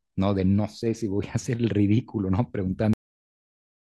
¿no? De no sé si voy a hacer el ridículo, ¿no? Preguntando